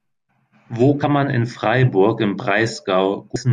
Wo kann man in Freiburg im Breisgau gut essen